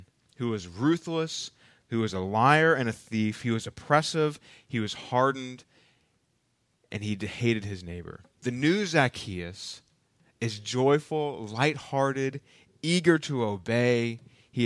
who was ruthless, who was a liar and a thief, he was oppressive, he was hardened, and he hated his neighbor. The new Zacchaeus is joyful, light-hearted, eager to obey he